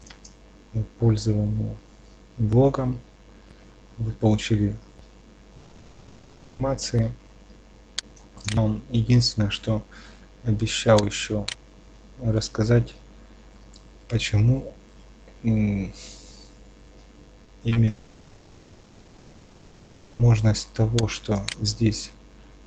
пользованию блогом. Вы получили информации. Но единственное, что обещал еще рассказать, почему именно возможность того, что здесь